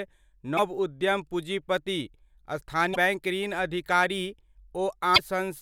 नव उद्यम पूजीपति, स्थानीय बैङ्क ऋण अधिकारी ओ